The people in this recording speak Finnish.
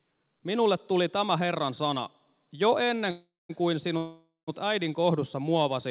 Minulle tuli tämä Herran sana. Jo ennen kuin sinut äidin kohdussa muovasin,